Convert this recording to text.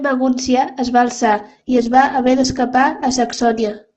Magúncia es va alçar, i es va haver d'escapar a Saxònia.